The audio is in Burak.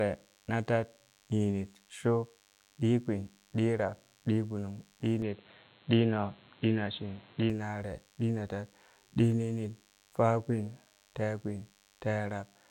natat, ninit, shub, ɗikwin, ɗirab, ɗigbunung, ɗinet, ɗinub, ɗinashin, ɗinashin, ɗinare, ɗinatat, fakwin, teekwin, teerab,